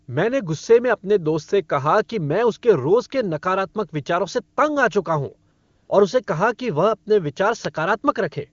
मैंने गुस्से में अपने दोस्त से कहा कि मैं उसके रोज के नकारात्मक विचारों से तंग आ चुका हूँ और उसे कहा कि वह अपने विचार सकारात्मक रखे।